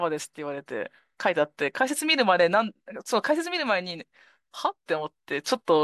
ですって言われて、書いてあって、解説見るまで、なん、そう、解説見る前に、はって思って、ちょっ